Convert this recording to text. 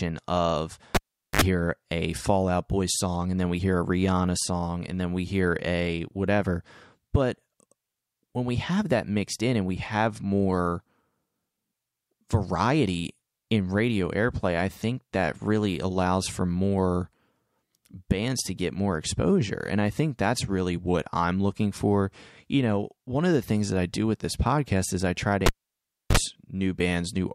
of hear a Fall Out Boys song and then we hear a Rihanna song and then we hear a whatever. But when we have that mixed in and we have more variety in radio airplay, I think that really allows for more bands to get more exposure. And I think that's really what I'm looking for. You know, one of the things that I do with this podcast is I try to new bands, new